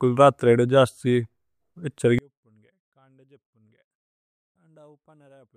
രത്രേദേ ജസ്തി। വിഛര്ഗേ ഉപുന്ഗേ കന്ദേ ജേപ്പുന്ഗേ അന്ദ അവു। പനേര